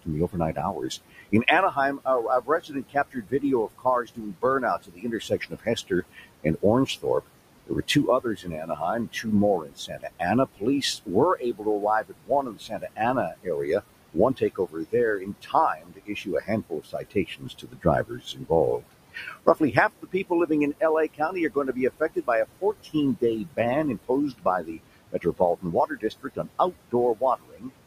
in the overnight hours. In Anaheim, a, a resident captured video of cars doing burnouts at the intersection of Hester and Orangethorpe. There were two others in Anaheim, two more in Santa Ana. Police were able to arrive at one in the Santa Ana area, one takeover there in time to issue a handful of citations to the drivers involved. Roughly half of the people living in LA County are going to be affected by a 14 day ban imposed by the Metropolitan Water District on outdoor watering